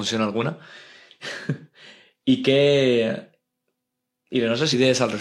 funciona alguna, y que... no sé si ideas al